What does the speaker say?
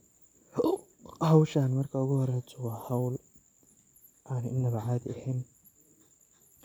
Hawshaan marka ugu horeyto waa hawl aan innaba caadi aheyn